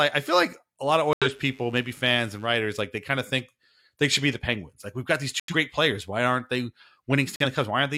like I feel like a lot of Oilers people, maybe fans and writers, like they kind of think they should be the Penguins. Like we've got these two great players. Why aren't they winning Stanley Cups? Why aren't they